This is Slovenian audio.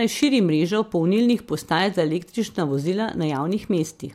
širi mrežo polnilnih postaj za električna vozila na javnih mestih.